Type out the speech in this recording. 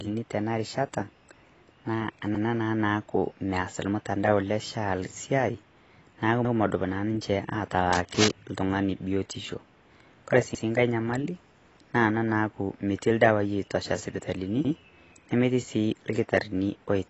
tena rishata naa ana naa naaku meaas mtandao le SHA siaai na meduup naa ninchee atalaaki ltung'ani botisho. Kore sii nkai nyamali naaku meeti ldewai ootoshaa sipitalini nemeetii sii lkitarini